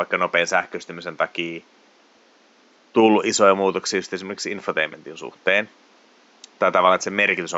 vaikka nopean sähköistymisen takia tullut isoja muutoksia just esimerkiksi infotainmentin suhteen. Tai tavallaan, että se merkitys on